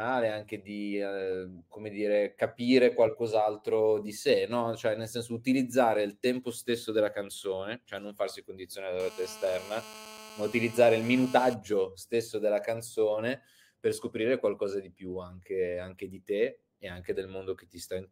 anche di eh, come dire, capire qualcos'altro di sé, no? cioè nel senso utilizzare il tempo stesso della canzone, cioè non farsi condizionare dalla parte esterna, ma utilizzare il minutaggio stesso della canzone per scoprire qualcosa di più anche, anche di te e anche del mondo che ti sta